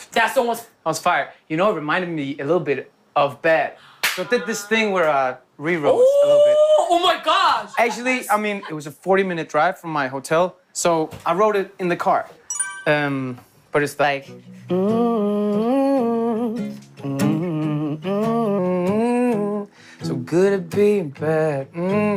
That song was. That was fire. You know, it reminded me a little bit of Bad. So I did this thing where I rewrote a little bit. Oh my gosh. Actually, I mean, it was a 40-minute drive from my hotel, so I wrote it in the car. Um, but it's like. Mm, good at being bad. Mm